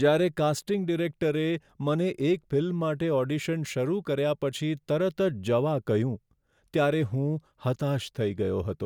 જ્યારે કાસ્ટિંગ ડિરેક્ટરે મને એક ફિલ્મ માટે ઓડિશન શરૂ કર્યા પછી તરત જ જવા કહ્યું, ત્યારે હું હતાશ થઈ ગયો હતો.